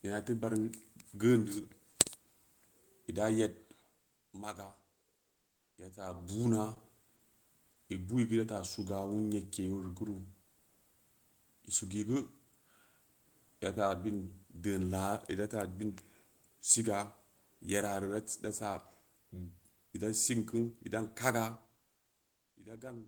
ina teu baram geundu ida yed maga idata buuna ibuu'i geu ida ta suga wun yed ke ori geuru i sufeli geu idata bei dein laa-ida ta bein siga yera reu data ida sing keu idan kaga-ida gang